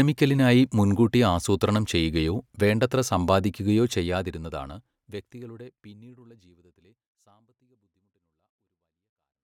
വിരമിക്കലിനായി മുൻകൂട്ടി ആസൂത്രണം ചെയ്യുകയോ വേണ്ടത്ര സമ്പാദിക്കുകയോ ചെയ്യാതിരുന്നതാണ് വ്യക്തികളുടെ പിന്നീടുള്ള ജീവിതത്തിലെ സാമ്പത്തിക ബുദ്ധിമുട്ടിനുള്ള ഒരു വലിയ കാരണം.